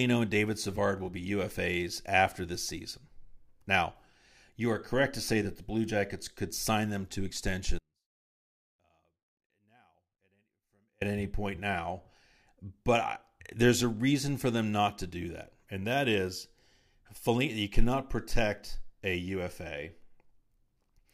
and David Savard will be UFAs after this season. Now, you are correct to say that the Blue Jackets could sign them to extensions at any point now, but I, there's a reason for them not to do that, and that is Foligno, you cannot protect a UFA,